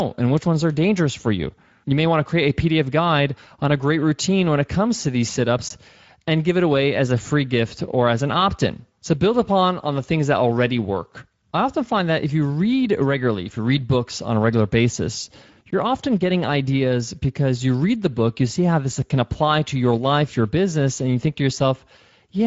don't, and which ones are dangerous for you. You may want to create a PDF guide on a great routine when it comes to these sit ups and give it away as a free gift or as an opt in. So build upon on the things that already work. I often find that if you read regularly, if you read books on a regular basis, you're often getting ideas because you read the book, you see how this can apply to your life, your business, and you think to yourself, yeah,